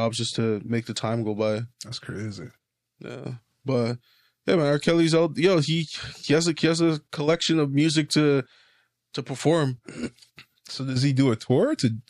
just to make the time go by. That's crazy. Yeah. But yeah, man, R. Kelly's out yo, he he has a he has a collection of music to to perform. So does he do a tour to